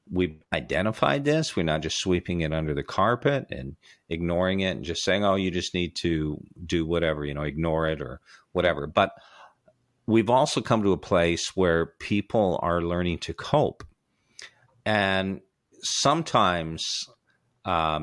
we've identified this. We're not just sweeping it under the carpet and ignoring it and just saying, "Oh, you just need to do whatever," you know, ignore it or whatever. But we've also come to a place where people are learning to cope and sometimes um,